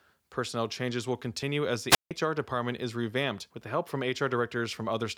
Personnel changes will continue as the HR department is revamped with the help from HR directors from other state